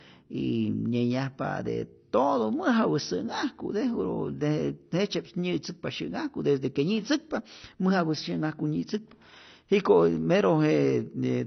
y nyenyajpa de todo, mujapä sä'nhajku tejuro de jejtzye'p nyi'tzäkpa syä'nhajku, desde que nyi'tzäkpa, mäjapä su'nhajku nyi'tzäkpa, jiko' mero je